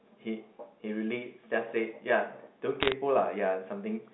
he he really just said ya don't kaypo lah ya something